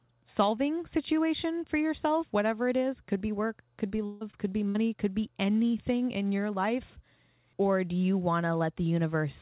solving situation for yourself, whatever it is? Could be work, could be love, could be money, could be anything in your life. Or do you want to let the universe